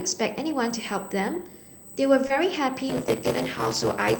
expect anyone to help them they were very happy with the given household items